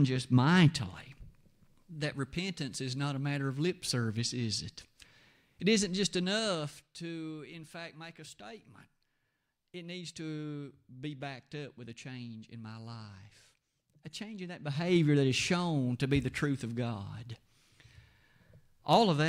us mightily that repentance is not a matter of lip service, is it? It isn't just enough to, in fact, make a statement. It needs to be backed up with a change in my life, a change in that behavior that is shown to be the truth of God all of